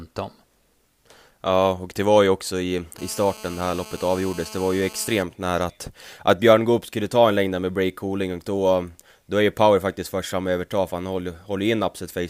runt om. Ja, och det var ju också i, i starten det här loppet avgjordes. Det var ju extremt nära att, att Björn Goop skulle ta en längd med break cooling och då, då är ju Power faktiskt först fram och övertar för han håller, håller in upset face